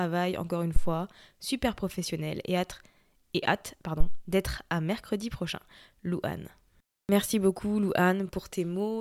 travail, encore une fois, super professionnel et hâte, et hâte pardon, d'être à mercredi prochain. Louane. Merci beaucoup Louane pour tes mots